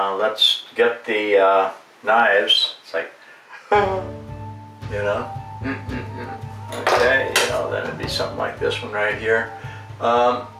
let's get the uh, knives. It's like, you know. Okay something like this one right here. Um,